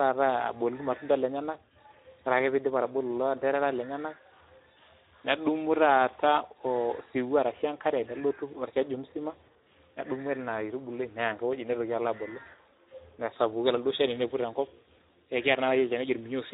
aibooyo ilmatunda lenyenak ore ake oiidip atubulu ilanderera lenyenak nedumu taata osiwuo arashu enkare ashu olkeju musima nedumu ena aitubului neya nelo abulu nesapuku oladuo shani niput enkop ekiata tanataka olchani oji olminyoosi